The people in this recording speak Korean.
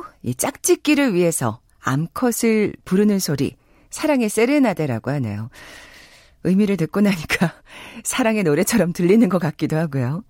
이 짝짓기를 위해서 암컷을 부르는 소리, 사랑의 세레나데라고 하네요. 의미를 듣고 나니까 사랑의 노래처럼 들리는 것 같기도 하고요.